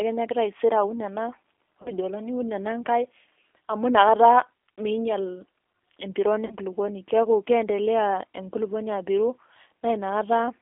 taisere aun ena idio olong niun ena nkae, amu nakata miinyal empiron ekulupuoni keeku keendelea ekulupuoni apirru naa ina kata